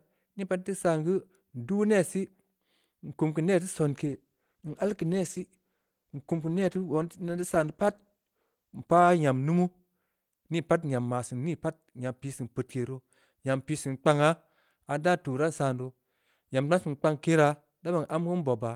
nii pat nteu san geu, nduu neh sih, nkum neh ta sonke, n’al keu neh sih, nkum neh zongh nteu san deu pat, npah nyam numu, nii pat nyam maa seun nii pat, nyam pii seun peudke roo, nyam pii seun kpangha, aah nda tuu dan san doo, nyam dan seun kpank keraa, da baan am geu nbob ya,